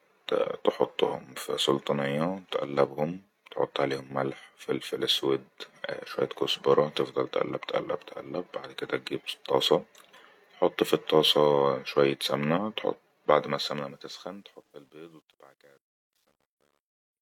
وتحطهم ف سلطانيه وتئلبهم وتحط ملح وفلفل اسود شوية كسبرة تفضل تئلب تئلب بعد كدا تجيب طاسه تط ف الطاسه شويت سمنه بعد م السمنه م تخن تحط البيض وبع كدا تستنس شويه بع كدا تئلب